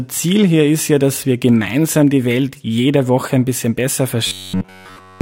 Ziel hier ist ja, dass wir gemeinsam die Welt jede Woche ein bisschen besser verstehen. Und